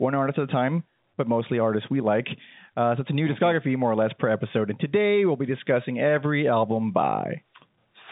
one artist at a time, but mostly artists we like. Uh, so it's a new discography, more or less, per episode. And today we'll be discussing every album by